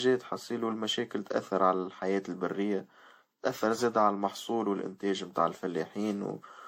حاجات حصيل والمشاكل تأثر على الحياة البرية تأثر زادا عالمحصول والإنتاج متاع الفلاحين